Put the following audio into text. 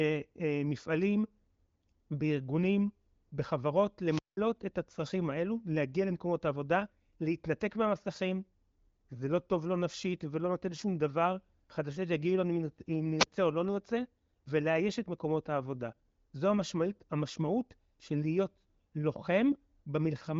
במפעלים, בארגונים, בחברות, למלות את הצרכים האלו, להגיע למקומות העבודה, להתנתק מהמסכים, זה לא טוב לא נפשית ולא נותן שום דבר, חדשות יגיעו לנו אם נרצה או לא נרצה, ולאייש את מקומות העבודה. זו המשמעות, המשמעות של להיות לוחם במלחמה